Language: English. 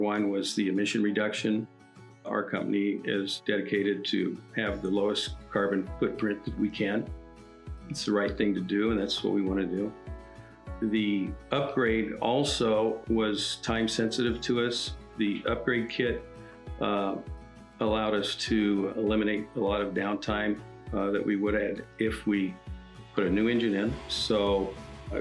one was the emission reduction. Our company is dedicated to have the lowest carbon footprint that we can. It's the right thing to do, and that's what we want to do. The upgrade also was time sensitive to us. The upgrade kit uh, allowed us to eliminate a lot of downtime uh, that we would have if we put a new engine in. So it